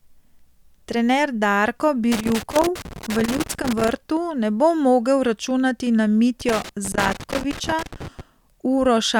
Trener Darko Birjukov v Ljudskem vrtu ne bo mogel računati na Mitjo Zatkoviča, Uroša